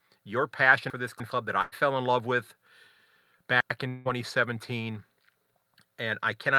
your passion for this club that I fell in love with back in 2017. And I cannot